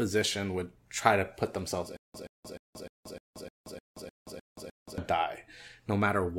physician would try to put themselves into. die, no matter